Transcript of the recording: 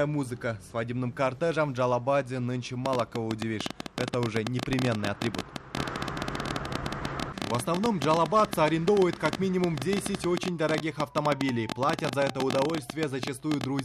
музыка. Свадебным кортежем в Джалабаде нынче мало кого удивишь. Это уже непременный атрибут. В основном джалабадцы арендовывают как минимум 10 очень дорогих автомобилей, платят за это удовольствие зачастую друзья